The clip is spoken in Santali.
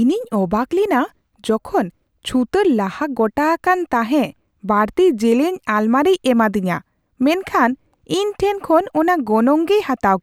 ᱤᱧᱤᱧ ᱚᱵᱟᱠ ᱞᱮᱱᱟ ᱡᱚᱠᱷᱚᱱ ᱪᱷᱩᱛᱟᱹᱨ ᱞᱟᱦᱟ ᱜᱚᱴᱟ ᱟᱠᱟᱱ ᱛᱟᱦᱮᱸᱜ ᱵᱟᱹᱲᱛᱤ ᱡᱮᱞᱮᱧ ᱟᱞᱢᱟᱨᱤᱭ ᱮᱢᱟᱫᱤᱧᱟ, ᱢᱮᱱᱠᱷᱟᱱ ᱤᱧ ᱴᱷᱮᱱ ᱠᱷᱚᱱ ᱚᱱᱟ ᱜᱚᱱᱚᱝ ᱜᱮᱭ ᱦᱟᱛᱟᱣ